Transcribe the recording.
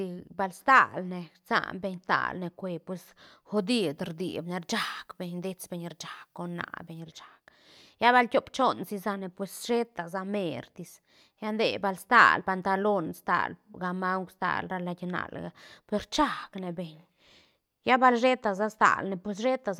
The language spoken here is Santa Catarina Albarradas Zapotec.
sig- bal stal ne rsan beñ stalne cue pues godiid rdiibne rchac beñ dets beñ rchac con na beñ rchac lla bal tiop chon sisane pues cheta sa mertis lla nde bal stal pantalon stal gamauk stal ra lait nal ga per rchac ne beñ lla bal sheta sa stalne pues sheta